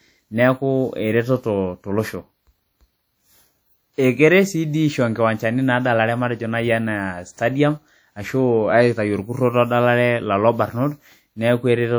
neeku ereteto tolosho. Ekeret si di aisho nkiwanjani nadalare matejo nai enaa stadium, ashu aitayu orkurroto odalare lolo barnot, neeku ereteto